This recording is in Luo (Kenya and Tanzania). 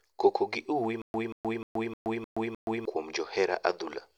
Koko gi uwi kuom johera adhula.